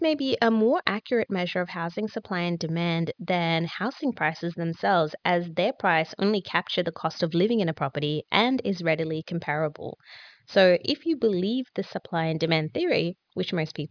may be a more accurate measure of housing supply and demand than housing prices themselves, as their price only capture the cost of living in a property and is readily comparable. So, if you believe the supply and demand theory, which most people